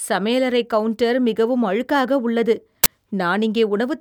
சமையலறை கவுண்டர் மிகவும் அழுக்காக உள்ளது, நான் இங்கே உணவு